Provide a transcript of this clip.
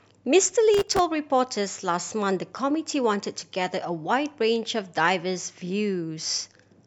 Mister Lee told reporters last month the committee wanted to gather a wide range of diverse views